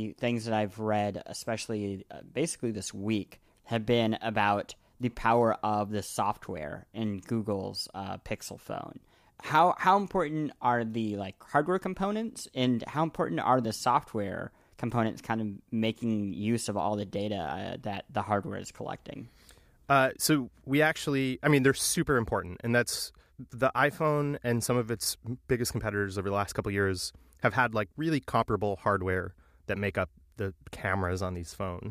things that I've read especially uh, basically this week have been about the power of the software in Google's uh, Pixel phone. How how important are the like hardware components, and how important are the software components, kind of making use of all the data uh, that the hardware is collecting? Uh, so we actually, I mean, they're super important, and that's the iPhone and some of its biggest competitors over the last couple years have had like really comparable hardware that make up the cameras on these phones.